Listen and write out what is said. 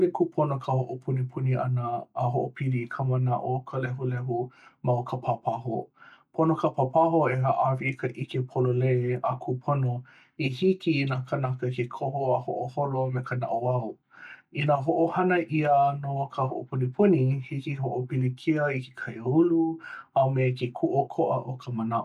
kūpono ka hoʻopunipuni ʻana a hoʻopili i ka manaʻo ka lehulehu ma o ka pāpaho. Pono ka pāpaho e hāʻawi i ka ʻike pololei a kūpono i hiki i nā kanaka ke komo a hoʻoholo me ka naʻauao. Inā hoʻohana ʻia nō ka hoʻopunipuni hiki hoʻopilikia i ke kaiāulu a me ke kūʻokoʻa o ka manaʻo.